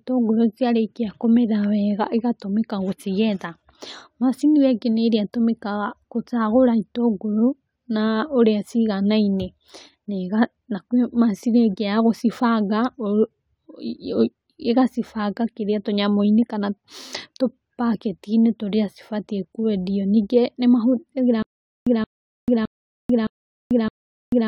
itũngũrũ ciarĩkia kũmera wega ĩgatũmĩka gũcigetha. Macini ĩyo ĩngĩ nĩ ĩrĩa ĩtũmĩkaga gũcagũra itũngũrũ na ũrĩa ciganaine, na na kwĩ macini ĩngĩ ya gũcibanga, ĩgacibanga kĩrĩa tũnyamũ-inĩ kana tũpaketi-inĩ tũrĩa cibatiĩ kwendio. Ningĩ nĩ mahũthĩraga